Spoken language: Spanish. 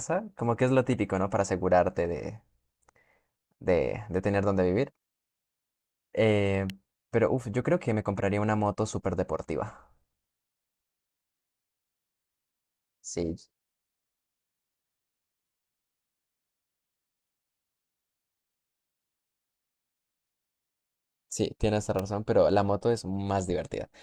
casa, como que es lo típico, ¿no? Para asegurarte de, de, de tener dónde vivir. Eh, pero, uf, yo creo que me compraría una moto súper deportiva. Sí, sí, tienes razón, pero la moto es más divertida.